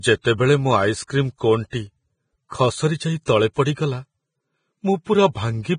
ଯେତେବେଳେ ମୋ ଆଇସ୍କ୍ରିମ୍ କୋନ୍‌ଟି ଖସରି ଯାଇ ତଳେ ପଡ଼ିଗଲା ମୁଁ ପୂରା ଭାଙ୍ଗିପଡ଼ିଲି।